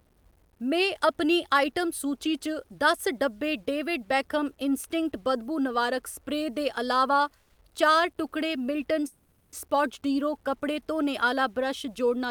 में अपनी आइटम सूची च दस डब्बे डेविड बेकहम इंस्टिंक्ट बदबू नवारक स्प्रेऽ दे अलावा चार टुकड़े मिल्टन स्पाटज डीरो कपड़े धोने आह्‌ला ब्रश जोड़ना